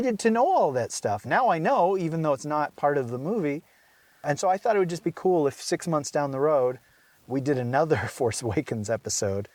to know all that stuff. Now I know, even though it's not part of the movie. And so I thought it would just be cool if six months down the road, we did another Force Awakens episode